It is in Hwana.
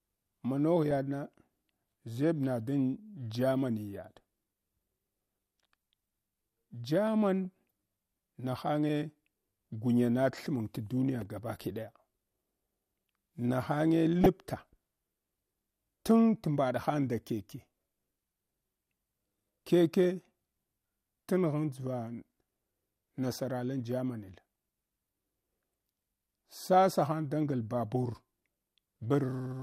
manogh yaɗ na ʒeb na dang germany yaɗ. German nahange gunyana thmang t’ duniya gabakiɗaya nahange lipta tan tmbaɗ hang nda keke, keke t’ nghan dʒva nasara lan germanyla sasa hang da ngle babur burrrr.